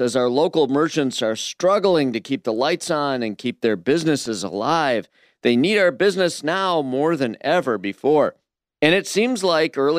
as our local merchants are struggling to keep the lights on and keep their businesses alive. They need our business now more than ever before. And it seems like early